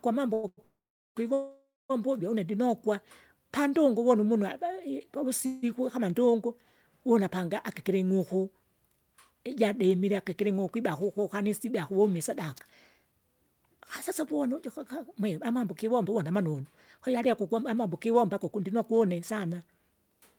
amambo kwivomba ujo une ndinokwa, pandungu uwona umunu abai pavusiku akama ndungu, uvuna pange akakile ing'uku, ijadimile akakile ing'uku ibaku kukukanisa ibya kuvuma isadaka, akasasa vona uju kaka mwe amambo kivomba uvona manonu, kwahiyo aliya kukomba amambo kivomba kivomba kivomba kuku ndinokwa une sana,